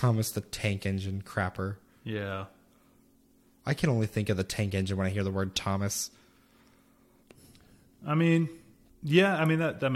Thomas the Tank Engine Crapper. Yeah. I can only think of the tank engine when I hear the word Thomas. I mean, yeah, I mean that that